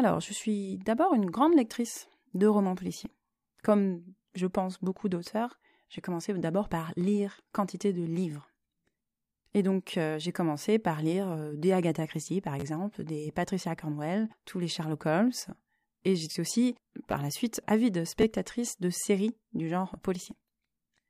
Alors, je suis d'abord une grande lectrice de romans policiers. Comme je pense beaucoup d'auteurs, j'ai commencé d'abord par lire quantité de livres. Et donc, euh, j'ai commencé par lire euh, des Agatha Christie, par exemple, des Patricia Cornwell, tous les Sherlock Holmes. Et j'étais aussi, par la suite, avide spectatrice de séries du genre policier.